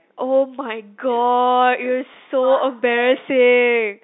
[oh]-my-god you're so embarrassing